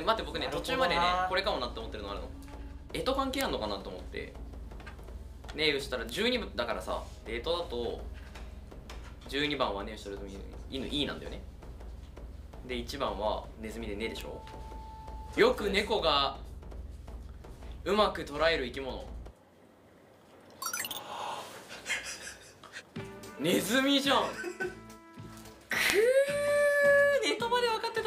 て待って僕ね途中までねこれかもなって思ってるのあるのえと関係あんのかなと思ってねえしたら12部だからさえとだと12番はねえしたら犬いいなんだよねで1番はネズミでねでしょよく猫がうまく捉える生き物ネズミじゃんくーネタまで分かってた